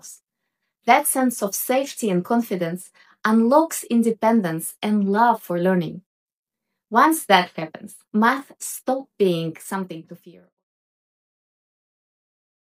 That sense of safety and confidence unlocks independence and love for learning. Once that happens, math stops being something to fear or be bored with and becomes something